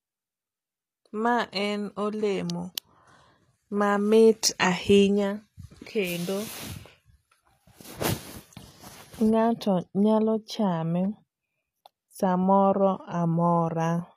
Ma en olemo mamit ahinya kendo ng'ato nyalo chame samoro amora